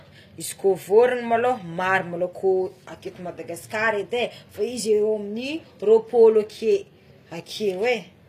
misy ko vorogno maloha maro maloha aketo Madagasikara edy é fa ay eo amign'ny roapolo aké akeo é.